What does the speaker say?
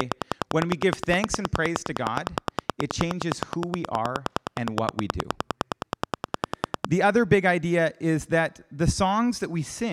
when we give thanks and praise to God, it changes who we are and what we do. The other big idea is that the songs that we sing